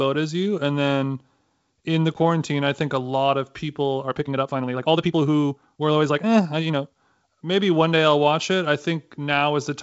boat as you, and then in the quarantine, I think a lot of people are picking it up finally. Like all the people who were always like, eh, I, you know, maybe one day I'll watch it. I think now is the